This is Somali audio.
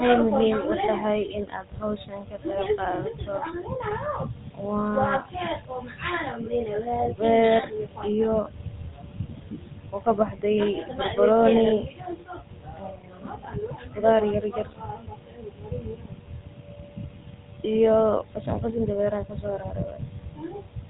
muhiim u tahay in aa hoshan k qeb qadato hoshan maxa waye qashin iyo qudhar yar yar sitha bar baroni nanya iyo qashin qashin kale waye.